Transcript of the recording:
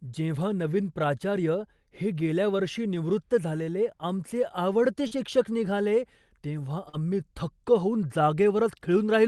जेव्हा नवीन प्राचार्य हे गेल्या वर्षी निवृत्त झालेले आमचे आवडते शिक्षक निघाले तेव्हा आम्ही थक्क होऊन जागेवरच खिळून